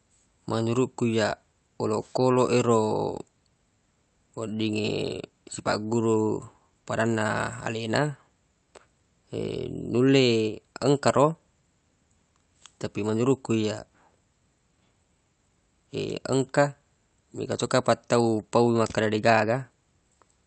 Menurukku iyyaq olokoloq ero weddingnge sipagguru padanna alena nulle engka ro tapi menurukku iyyaq engka mega to kapang tau pau wi makkeda deq gaga